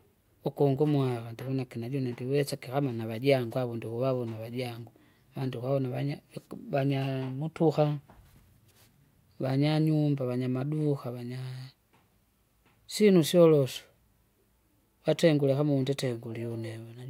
ukungu mwava ndionekene june ndiwesa kihamuna vajangu avo ndikuvavona vajangu, vandikuvavona vanya- viku- vanyaa mutuha, vanyanyumba vanyamaduka vanyaa. Syinu syolosu, vatengule hamundi nditengulie une-